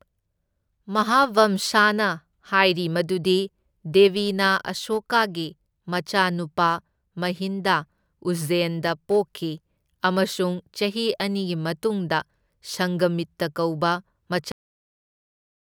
ꯃꯍꯥꯕꯝꯁꯥꯅ ꯍꯥꯏꯔꯤ ꯃꯗꯨꯗꯤ ꯗꯦꯕꯤꯅ ꯑꯁꯣꯀꯥꯒꯤ ꯃꯆꯥꯅꯨꯄꯥ ꯃꯍꯤꯟꯗꯥ ꯎꯖꯖꯦꯟꯗ ꯄꯣꯛꯈꯤ, ꯑꯃꯁꯨꯡ ꯆꯍꯤ ꯑꯅꯤꯒꯤ ꯃꯇꯨꯡꯗ ꯁꯪꯘꯥꯃꯤꯠꯇꯥ ꯀꯧꯕ ꯃꯆꯥꯅꯨꯄꯤ